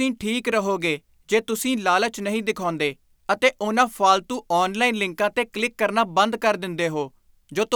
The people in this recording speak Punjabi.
ਠੀਕ ਰਹੋਗੇ ਜੇ ਤੁਸੀਂ ਲਾਲਚ ਨਹੀਂ ਦਿਖਾਉਂਦੇ ਅਤੇ ਉਹਨਾਂ ਫਾਲਤੂ ਔਨਲਾਈਨ ਲਿੰਕਾਂ 'ਤੇ ਕਲਿੱਕ ਕਰਨਾ ਬੰਦ ਕਰ ਦਿੰਦੇਹੋ ਜੋ